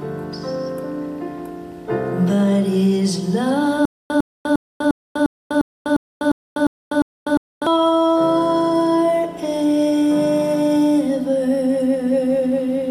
is love.